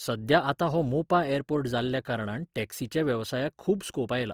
सध्या आतां हो मोपा ऍरपोर्ट जाल्ल्या कारणान टॅक्सीच्या वेवसायाक खूब स्कोप आयला.